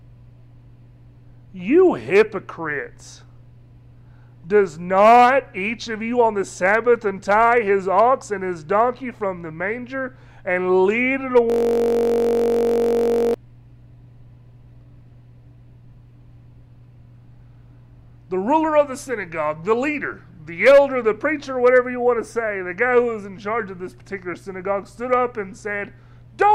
you hypocrites does not each of you on the Sabbath untie his ox and his donkey from the manger and lead it away The ruler of the synagogue, the leader, the elder, the preacher, whatever you want to say, the guy who was in charge of this particular synagogue stood up and said, Don't